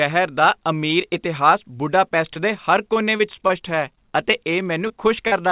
ਸ਼ਹਿਰ ਦਾ ਅਮੀਰ ਇਤਿਹਾਸ ਬੁਡਾਪੇਸਟ ਦੇ ਹਰ ਕੋਨੇ ਵਿੱਚ ਸਪੱਸ਼ਟ ਹੈ, ਅਤੇ ਇਹ ਮੈਨੂੰ ਖੁਸ਼ ਕਰਦਾ